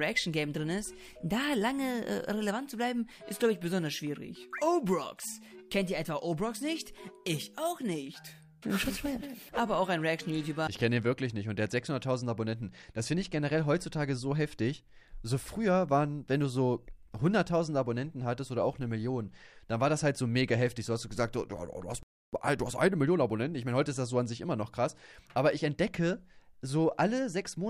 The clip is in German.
Reaction-Game drin ist, da lange äh, relevant zu bleiben, ist, glaube ich, besonders schwierig. Obrox. Kennt ihr etwa Obrox nicht? Ich auch nicht. Aber auch ein Reaction-YouTuber. Ich kenne ihn wirklich nicht und der hat 600.000 Abonnenten. Das finde ich generell heutzutage so heftig. So früher waren, wenn du so 100.000 Abonnenten hattest oder auch eine Million, dann war das halt so mega heftig. So hast du gesagt, du, du, hast, du hast eine Million Abonnenten. Ich meine, heute ist das so an sich immer noch krass. Aber ich entdecke so alle sechs